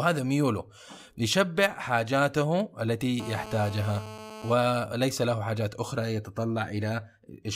هذا ميوله يشبع حاجاته التي يحتاجها وليس له حاجات اخرى يتطلع الى